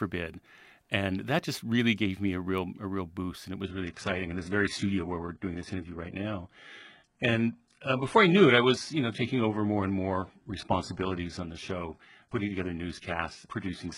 forbid, and that just really gave me a real a real boost, and it was really exciting in this very studio where we're doing this interview right now, and uh, before I knew it, I was, you know, taking over more and more responsibilities on the show, putting together newscasts, producing